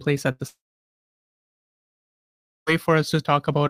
place at the for us to talk about